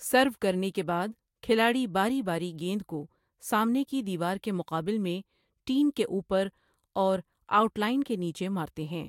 سرو کرنے کے بعد، کھلاڑی باری باری گیند کو سامنے کی دیوار کے مقابل میں، ٹین کے اوپر اور آؤٹ لائن کے نیچے مارتے ہیں۔